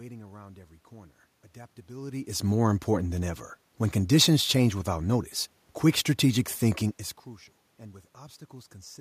waiting around every corner adaptability is more important than ever when conditions change without notice quick strategic thinking is crucial and with obstacles